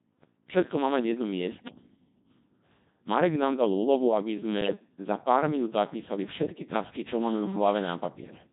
Všetko má mať jedno miesto. Marek nám dal úlohu, aby sme za pár minút zapísali všetky tasky, čo máme v hlave na papier.